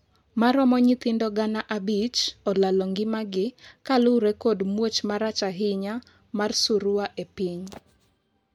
Congo:Maromo nyithindo gana abich olalo ngima gi kaluore kod muoch marach ahinya mar Surua epiny.